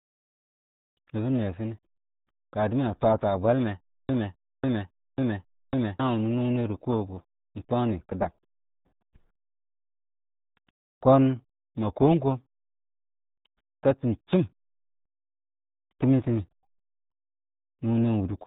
nɪbɪn nɪyɛ ə fɪnɪ, kədɪ mə twə-twə bwɛlmɛ, nəən wɪnɪ nʊngmɪn dɪ kɔɔ kɔ, mɪ fəng nɪ kɪ dəəm, kɔɔn mə kɔɔm-kɔɔkm səcchɪm chɪm tɪmɪ-tɪmɪ nʊng nɪyɛ ɪng wɪɪ dɪ